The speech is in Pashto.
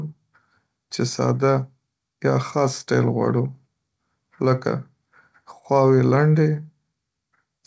چې ساده یا خاص سټایل غواړو، لکه: خواوې لنډې،